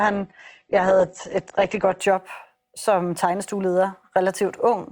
han, jeg havde et, et rigtig godt job som tegnestueleder, relativt ung.